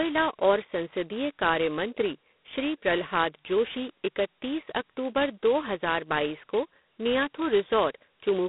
कोयला और संसदीय कार्य मंत्री श्री प्रल्हाद जोशी इकतीस अक्टूबर दो हज़ार बाईस को निआथू रिज़ॉर्ट,